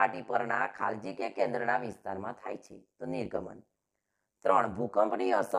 પરના ખાલજી કે કેન્દ્રના વિસ્તારમાં થાય છે તો નિર્ગમન ત્રણ ભૂકંપની અસર